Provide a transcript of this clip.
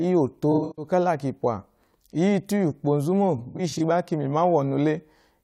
iyitu iyi ikponzu mo gba ishigba kima wɔnu le